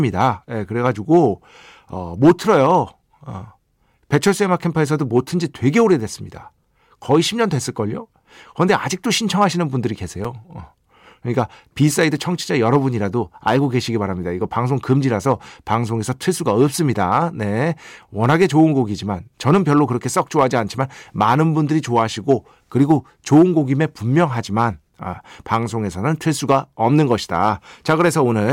금지입니다. 예, 그래가지고 어, 못 틀어요. 어. 배철수의 마캠파에서도 못한 지 되게 오래됐습니다. 거의 10년 됐을걸요? 그런데 아직도 신청하시는 분들이 계세요. 어. 그러니까 비사이드 청취자 여러분이라도 알고 계시기 바랍니다. 이거 방송 금지라서 방송에서 틀 수가 없습니다. 네. 워낙에 좋은 곡이지만 저는 별로 그렇게 썩 좋아하지 않지만 많은 분들이 좋아하시고 그리고 좋은 곡임에 분명하지만 아, 방송에서는 틀 수가 없는 것이다. 자, 그래서 오늘